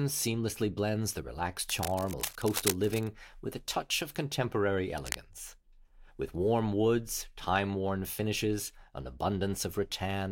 seamlessly blends the relaxed charm of coastal living with a touch of contemporary elegance. With warm woods, time worn finishes, an abundance of rattan